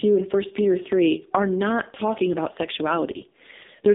2 and 1 Peter 3 are not talking about sexuality. They're